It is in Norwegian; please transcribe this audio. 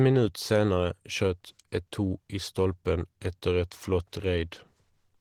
minutt senere skjøt Eto'o i stolpen etter et flott raid.